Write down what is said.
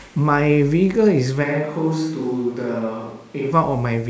my vehicle is very close to the in front of my